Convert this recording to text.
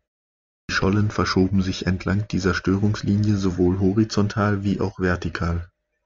Schollen verschoben sich entlang dieser Störungslinie sowohl horizontal wie auch vertikal.